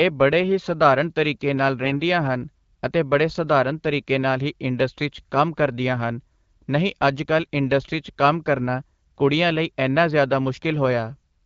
ਇਹ ਬੜੇ ਹੀ ਸਧਾਰਨ ਤਰੀਕੇ ਨਾਲ਼ ਰਹਿੰਦੀਆਂ ਹਨ ਅਤੇ ਬੜੇ ਸਧਾਰਨ ਤਰੀਕੇ ਨਾਲ਼ ਹੀ ਇੰਡਸਟਰੀ 'ਚ ਕੰਮ ਕਰਦੀਆਂ ਹਨ ਨਹੀਂ ਅੱਜ ਕੱਲ਼੍ਹ ਇੰਡਸਟਰੀ 'ਚ ਕੰਮ ਕਰਨਾ ਕੁੜੀਆਂ ਲਈ ਐਨਾ ਜ਼ਿਆਦਾ ਮੁਸ਼ਕਿਲ ਹੋਇਆ।